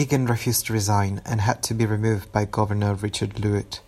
Jagan refused to resign, and had to be removed by Governor Richard Luyt.